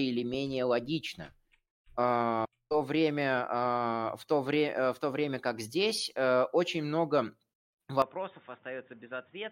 или менее логично. А, в то время, а, в то вре, э, в то время как здесь э, очень много вопросов остается без ответа,